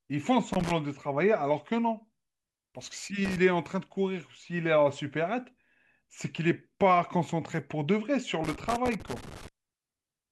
ils font semblant de travailler alors que non. Parce que s'il est en train de courir, s'il est à la supérette, c'est qu'il n'est pas concentré pour de vrai sur le travail, quoi.